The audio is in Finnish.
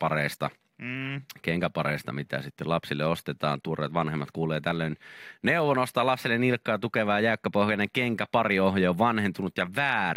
kenkäpareista. Mm. kenkäpareista, mitä sitten lapsille ostetaan. Tuoreet vanhemmat kuulee tällöin neuvon ostaa lapselle nilkkaa tukevaa jäykkäpohjainen kenkäpariohje on vanhentunut ja väärä.